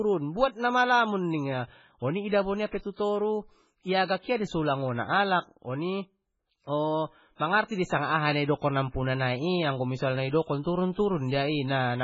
turun buat namalamun ningia oni idabuon ia pe tu toru iagak ia dei so ulang ona alak oni o mangarti dei sanga aha na didokon ampuna nai i anggo misalna idokon turun turun dia i na na